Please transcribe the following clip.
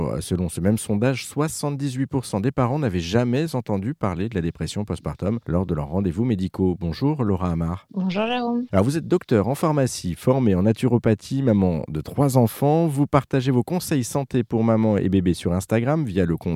selon ce même sondage, 78% des parents n'avaient jamais entendu parler de la dépression postpartum lors de leurs rendez-vous médicaux. Bonjour Laura Amar. Bonjour Jérôme. Alors vous êtes docteur en pharmacie, formé en naturopathie, maman de trois enfants. Vous partagez vos conseils santé pour maman et bébé sur Instagram via le compte